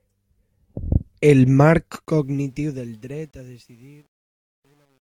El marc cognitiu del dret a decidir té la